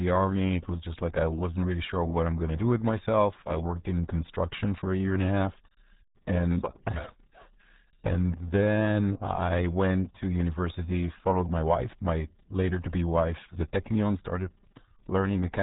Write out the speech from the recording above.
the army, it was just like I wasn't really sure what I'm going to do with myself. I worked in construction for a year and a half. And and then I went to university, followed my wife, my later to be wife, the Technion, started learning